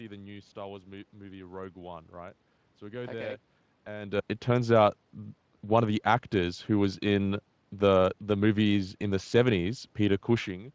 the new Star Wars mo- movie Rogue One, right? So we go okay. there, and uh, it turns out one of the actors who was in the the movies in the seventies, Peter Cushing,